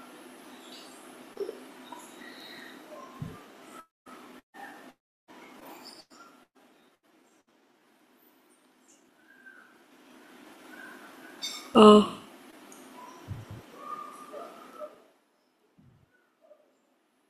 اه